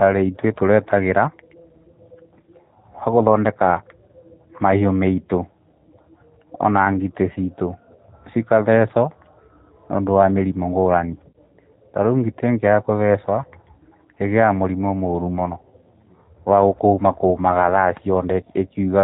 iitũ ĩtũretagĩra wa gũthondeka mahiũ meitũ ona ngitĩ ciitũ cikatheco, nĩũndũ wa mĩrimũ ngũũrani, ta rĩu ngitĩ ĩngĩaga kũthecwa ĩgĩaga mũrimũ mũũru mũno, wa gũkũũma kũũmaga thaa cionde ĩkiugaga